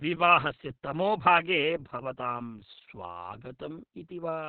विवाहस्य तमोभागे भवतां स्वागतम् इति वा?